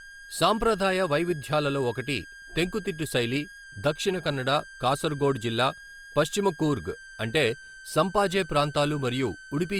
సాంప్రదాయ వైవిధ్యాలలో ఒకటి, తెంకుతిట్టు శైలి, దక్షిణ కన్నడ, కాసరగోడ్ జిల్లా, పశ్చిమ కూర్గ్ అంటే సంపాజే ప్రాంతాలు మరియు ఉడుపి